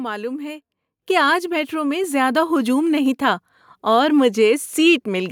معلوم ہے کہ آج میٹرو میں زیادہ ہجوم نہیں تھا اور مجھے سیٹ مل